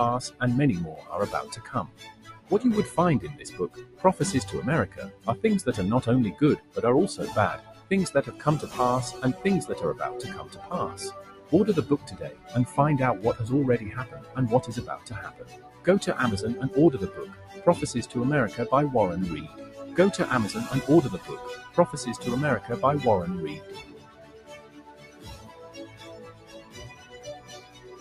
pass and many more are about to come. What you would find in this book, Prophecies to America, are things that are not only good but are also bad, things that have come to pass and things that are about to come to pass. Order the book today and find out what has already happened and what is about to happen. Go to Amazon and order the book, Prophecies to America by Warren Reed. Go to Amazon and order the book, Prophecies to America by Warren Reed.